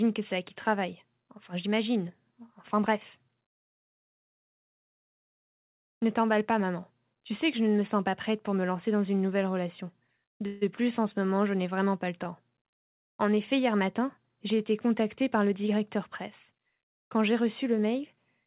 que c'est là qu'il travaille. Enfin, j'imagine. Enfin, bref. Ne t'emballe pas, maman. Tu sais que je ne me sens pas prête pour me lancer dans une nouvelle relation. De plus, en ce moment, je n'ai vraiment pas le temps. En effet, hier matin, j'ai été contactée par le directeur presse. Quand j'ai reçu le mail,